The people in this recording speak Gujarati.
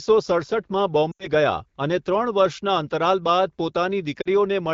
સડસઠમાં બોમ્બે ગયા અને ત્રણ વર્ષના અંતરાલ બાદ પોતાની દીકરીઓને